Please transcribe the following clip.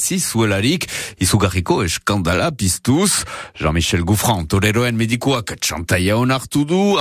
zuelarik izugarriko eskandala piztuz. Jean-Michel Gufran toreroen medikuak txantaia onartu du,